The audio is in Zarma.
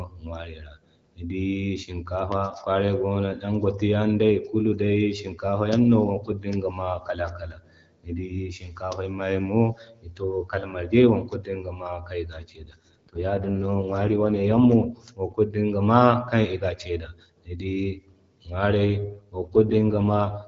ŋwaray ra. Ni dii shinkafa kwaray gono. Dan gwate yan day wo kulu day shinkafa yaŋ no wo kulu dinga maa kala-kala. Ni dii shinkafay mayay mo iga to kalay marge, wo kulu dinga maa kan iga kee da. To yadin no ŋwari wane yan mo wo kulu dinga maa kan iga kee da. Ni dii ŋwaray wokulu dinga maa,